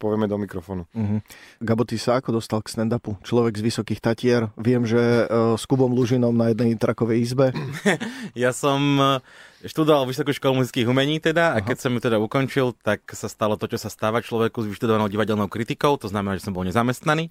povieme do mikrofónu. Mm-hmm. Gabo, ty sa ako dostal k stand stand-upu, človek z Vysokých Tatier. Viem, že e, s Kubom Lužinom na jednej intrakovej izbe. ja som e, študoval Vysokú školu muzických umení teda a Aha. keď som ju teda ukončil, tak sa stalo to, čo sa stáva človeku s vyštudovanou divadelnou kritikou, to znamená, že som bol nezamestnaný.